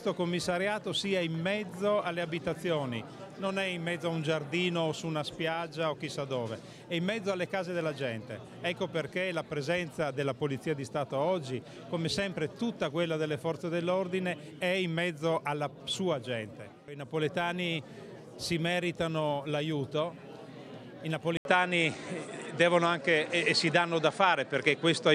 commissariato sia in mezzo alle abitazioni, non è in mezzo a un giardino o su una spiaggia o chissà dove, è in mezzo alle case della gente. Ecco perché la presenza della Polizia di Stato oggi, come sempre tutta quella delle forze dell'ordine, è in mezzo alla sua gente. I napoletani si meritano l'aiuto, i napoletani devono anche e, si danno da fare perché questo